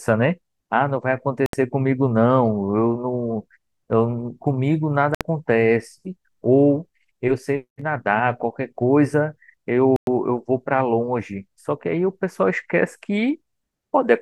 né? Ah, não vai acontecer comigo não. Eu não, eu não- comigo nada acontece. Ou eu sei nadar, qualquer coisa, eu eu vou para longe. Só que aí o pessoal esquece que pode